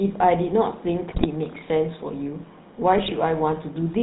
if I did not think it make sense for you why should I want to do